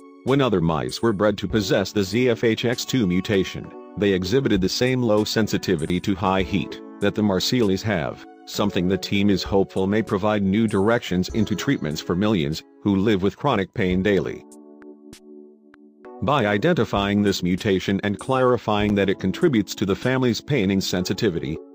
When other mice were bred to possess the ZFHX2 mutation, they exhibited the same low sensitivity to high heat that the Marsilis have, something the team is hopeful may provide new directions into treatments for millions who live with chronic pain daily. By identifying this mutation and clarifying that it contributes to the family's pain insensitivity,